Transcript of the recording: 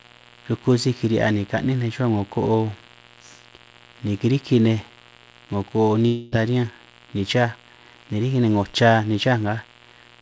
ruku síj kiri'hia ni ka'nin nej rruhua ko'o ni kiriki nej 'ngo ko'o nihia ta riñánj ni chaj ni riki nej 'ngo cha ni chaj nngaj,